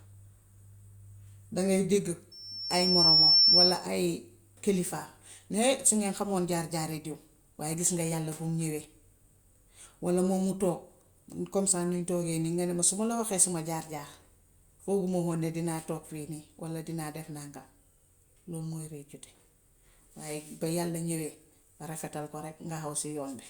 dangay dégg ay moroomam walla ay kilifaam ne su ngeen xamoon jaar-jaari diw waaye gis nga yàlla bam ñówee walla moom mu toog comme ça niñ toogee nii nga ne su ma la waxee sama jaar-jaar, foogumahoon dinaa toog fii walla dinaa def nàngam. Loolu mooy réccute. Waaya ba yàlla ñówee rafetal ko rekk nga haw si yoon bi.